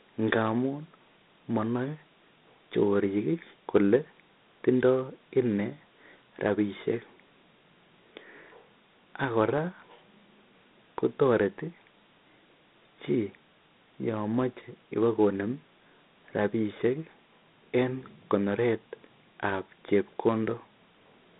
ngamun monoe chorik kole tindo ine rabishek. Ak kora kotoreti chi yon moche ibakonem rabishek en konet ab chepkondok